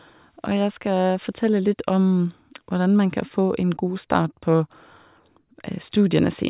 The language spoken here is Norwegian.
Og jeg skal fortelle litt om hvordan man kan få en god start på studiene sine.